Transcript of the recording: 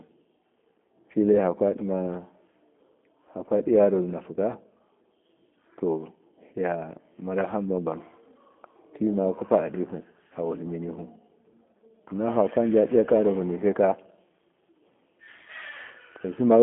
fitlaifadiya yarahozihinakerisa to fiyamarahanbabam kwapaadihu awutlim ni anina fakaja diya yarahenifaika to fima